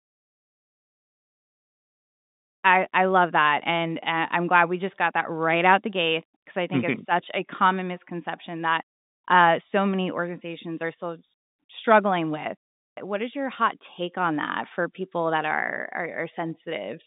to deliver impact for customers. I, I love that. And uh, I'm glad we just got that right out the gate because I think it's mm-hmm. such a common misconception that uh, so many organizations are still struggling with. What is your hot take on that for people that are, are are sensitive